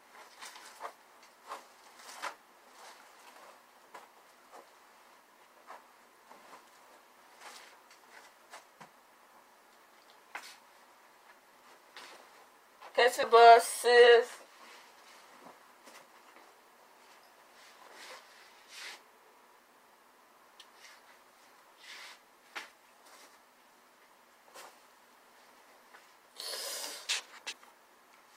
the bus, sis.